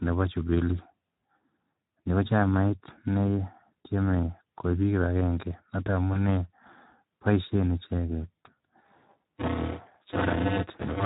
nepo Jubilee. Ni ko chamait ne tieme koip pik kip agenge, notok amunee poishen icheget choranet nepo